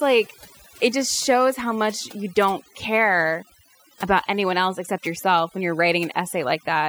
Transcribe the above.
like, it just shows how much you don't care about anyone else except yourself when you're writing an essay like that